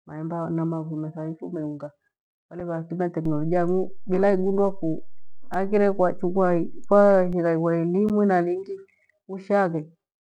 maemba na mavuno thaithi umeunga. Wale vathina tekinolojia awuu bila iundua ku- aghire kwachukwai kwa aghira igwe elimu na lingi ushaghe.